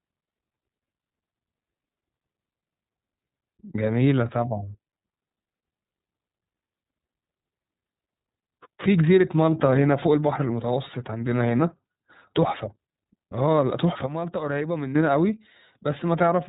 جميله طبعا في جزيره مالطا هنا فوق البحر المتوسط عندنا هنا تحفه اه لا تحفه مالطا قريبه مننا قوي بس ما